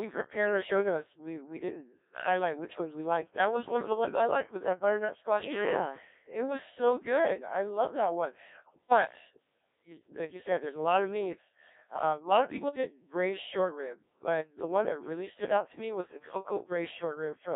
we prepared our show notes, we we didn't highlight which ones we liked. That was one of the ones I liked. Was that butternut squash yeah. It was so good. I love that one. But you, like you said, there's a lot of meats. Uh, a lot of people did braised short rib, but the one that mm-hmm. really stood out to me was the Coco braised short rib from